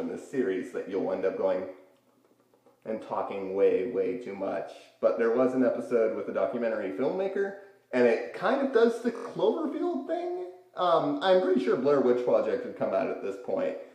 from this series that you'll end up going and talking way way too much but there was an episode with a documentary filmmaker and it kind of does the Cloverfield thing. Um, I'm pretty sure Blair Witch Project had come out at this point,